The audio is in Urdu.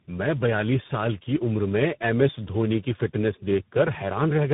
میں بیالیس سال کی عمر میں ایم ایس دھونی کی فٹنس دیکھ کر حیران رہ